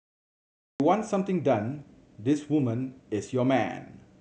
want something done this woman is your man